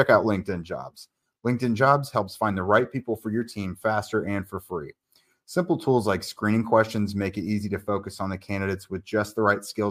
out LinkedIn jobs. LinkedIn Jobs helps find the right people for your team faster and for free. Simple tools like screening questions make it easy to focus on the candidates with just the right skills